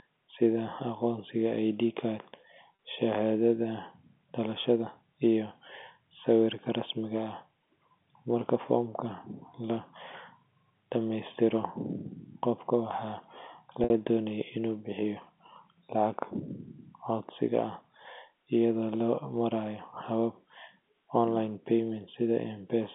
sida aqoonsiga ID card, shahaadada dhalashada, iyo sawirka rasmiga ah. Marka foomka la dhammaystiro, qofka waxaa laga doonayaa inuu bixiyo lacagta codsiga iyadoo loo marayo habab online payment sida M-Pesa.